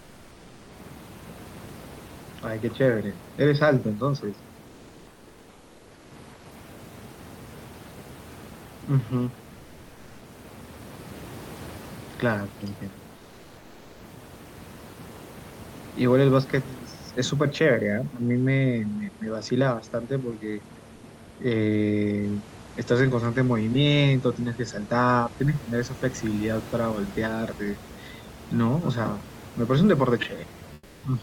Ay, qué chévere. Eres alto, entonces. Ujú, Claro, te entiendo. Igual el básquet es es súper chévere, ¿ah? A mí me, me, me vacila bastante porque eh, estás en constante movimiento, tienes que saltar, tienes que tener esa flexibilidad para voltearte, ¿no? O sea, me parece un deporte chévere.